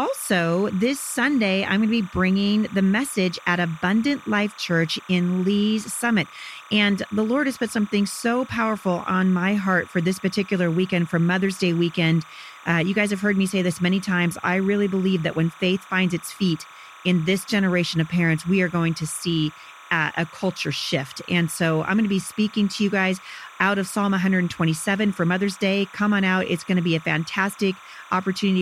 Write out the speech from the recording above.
also this Sunday, I'm going to be bringing the message at Abundant Life Church in Lee's Summit. And the Lord has put something so powerful on my heart for this particular weekend, for Mother's Day weekend. Uh, you guys have heard me say this many times. I really believe that when faith finds its feet in this generation of parents, we are going to see a culture shift. And so I'm going to be speaking to you guys out of Psalm 127 for Mother's Day. Come on out. It's going to be a fantastic opportunity